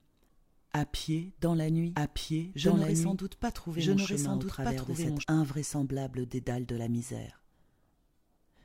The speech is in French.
À pied, dans la nuit, je n'aurais sans doute pas trouvé mon chemin au travers de cet invraisemblable dédale de la misère.